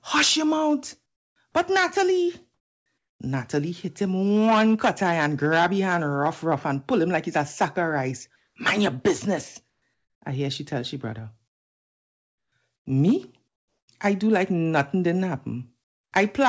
Hush him out. But Natalie, Natalie hit him one cut eye and grab his hand rough, rough and pull him like he's a sack of rice. Mind your business. I hear she tell she brother. Me? I do like nothing didn't happen. I